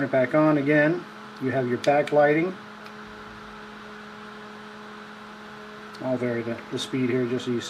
it back on again. You have your backlighting. I'll vary the, the speed here just so you see